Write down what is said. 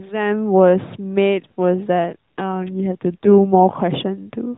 exam was made was that uh you have to do more question to